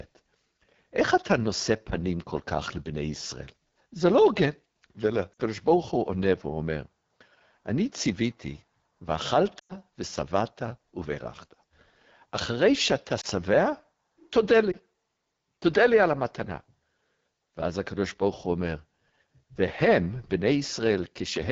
איך אתה נושא פנים כל כך לבני ישראל? זה לא הוגן. ולקדוש ברוך הוא עונה ואומר, אני ציוויתי, ואכלת ושבעת וברכת. אחרי שאתה שבע, תודה לי. תודה לי על המתנה. ואז הקדוש ברוך הוא אומר, והם, בני ישראל, כשהם